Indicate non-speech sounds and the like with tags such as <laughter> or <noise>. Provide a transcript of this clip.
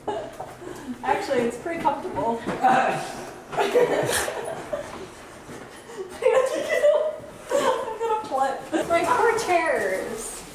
<laughs> Actually, it's pretty comfortable. <laughs> I'm gonna flip. poor chairs.